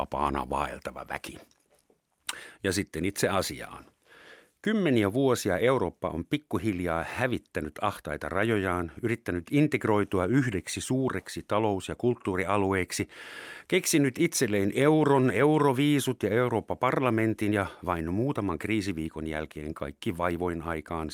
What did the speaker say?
vapaana vaeltava väki. Ja sitten itse asiaan. Kymmeniä vuosia Eurooppa on pikkuhiljaa hävittänyt ahtaita rajojaan, yrittänyt integroitua yhdeksi suureksi talous- ja kulttuurialueeksi, keksinyt itselleen euron, euroviisut ja Euroopan parlamentin ja vain muutaman kriisiviikon jälkeen kaikki vaivoin aikaan